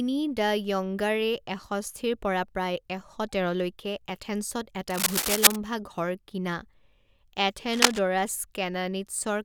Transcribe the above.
the য়ংগাৰে এষষ্ঠি পৰা প্ৰায় এশ তেৰলৈকে এথেন্সত এটা ভূতে লম্ভা ঘৰ কিনা এথেনোড'ৰাছ কেনানিটছৰ